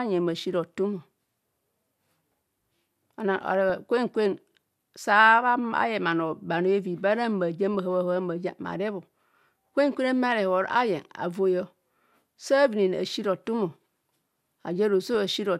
nyeng bhasi rothum o kwenkwe sa bha ayeng bhano eyin gwaara bhahab ma ajiang bhareb keen kwen ane bharehor ayen avoi o sa avinene aya roso asi